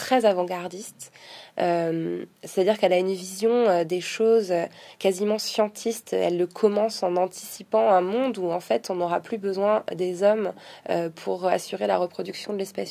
très avant-gardiste. Euh, c'est-à-dire qu'elle a une vision euh, des choses euh, quasiment scientiste. Elle le commence en anticipant un monde où en fait on n'aura plus besoin des hommes pour assurer la reproduction de l'espèce